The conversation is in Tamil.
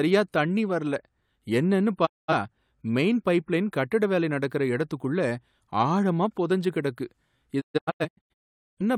சரியா தண்ணி வரல. என்னனு மெயின் பைப்லைன் கட்டட வேலை நடக்குற இடத்துக்குள்ள ஆழமா புதைஞ்சு கிடக்கு, இதனால இன்னும் என்ன